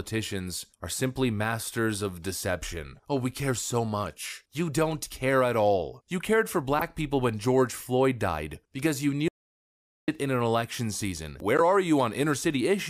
politicians are simply masters of deception. Oh, we care so much. You don't care at all. You cared for black people when George Floyd died because you knew it in an election season. Where are you on inner city